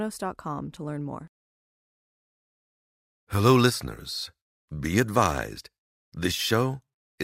Sonos.com to learn more. Hello, listeners. Be advised this show